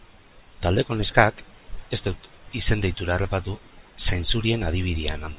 Taldeko neskak, ez dut izen-deitura harrapatu, zainzurien adibidea eman